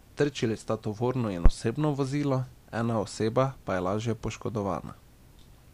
Trčili sta tovorno in osebno vozilo, ena oseba pa je lažje poškodovana.